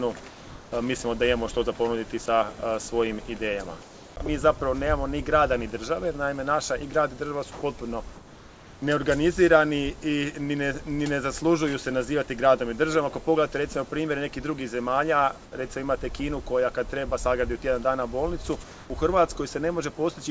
mislimo da imamo što za ponuditi sa svojim idejama. Mi zapravo nemamo ni grada ni države, naime naša i grad i država su potpuno neorganizirani i ni ne, zaslužuju se nazivati gradom i državom. Ako pogledate recimo primjer nekih drugih zemalja, recimo imate Kinu koja kad treba sagradi u tjedan dana bolnicu, u Hrvatskoj se ne može postići